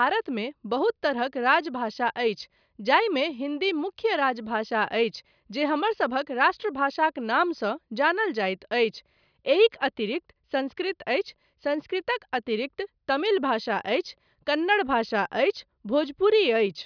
भारतमे बहुत तरहक राजभाषा अछि जाहिमे हिन्दी मुख्य राजभाषा अछि जे हमरसभक राष्ट्रभाषाक नामसँ जानल जाइत अछि एहिक अतिरिक्त संस्कृत अछि, संस्कृतक अतिरिक्त तमिल भाषा अछि, कन्नड़ भाषा अछि, भोजपुरी अछि।